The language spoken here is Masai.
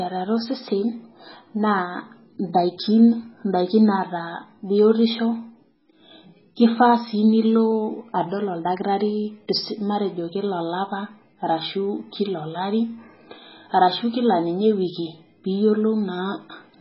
techatata osesen naa daikin daikin naata biotisho, kifaa si nilo adol oldakitari, te matejo kila olapa, ashu kila olari, ashu di ninye kila wiki, pee